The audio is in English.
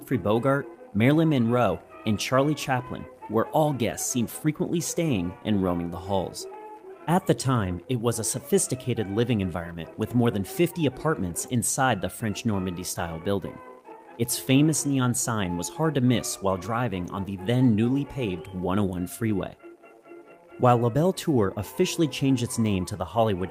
Bogart, Marilyn Monroe, and Charlie Chaplin were all guests seen frequently staying and roaming the halls. At the time, it was a sophisticated living environment with more than 50 apartments inside the French Normandy style building. Its famous neon sign was hard to miss while driving on the then newly paved 101 freeway. While La Belle Tour officially changed its name to the Hollywood